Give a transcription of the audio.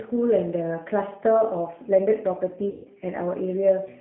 school and the cluster of landed properties at our area